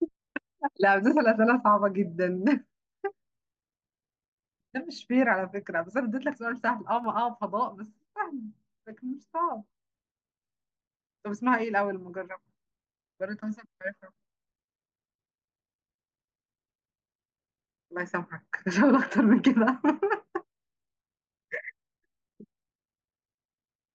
لا بس الأسئلة صعبة جدا ده مش فير على فكرة بس أنا اديت لك سؤال سهل اه ما اه فضاء بس سهل لكن مش صعب طب اسمها ايه الأول المجرب بني تونسي عارفها الله يسامحك مش هقول أكتر من كده